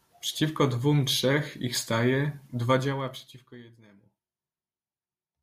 "Przeciwko dwóm trzech ich staje, dwa działa przeciwko jednemu."